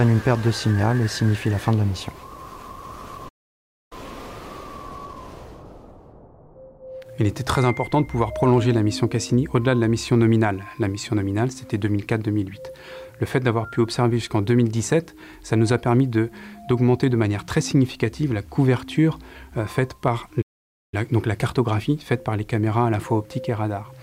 une perte de signal et signifient la fin de la mission. Il était très important de pouvoir prolonger la mission Cassini au-delà de la mission nominale. La mission nominale, c'était 2004-2008. Le fait d'avoir pu observer jusqu'en 2017, ça nous a permis d'augmenter de, manière très significative la couverture euh, faite par la, donc la cartographie faite par les caméras à la fois optiques et radar.